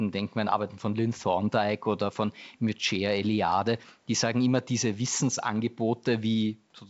denken wir an Arbeiten von Lynn Thorndike oder von Mircea Eliade, die sagen immer, diese Wissensangebote wie